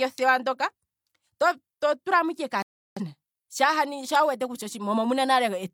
lyothewa ndjoka, to tulamo ike katshona, sha wa mona kutya omuna nale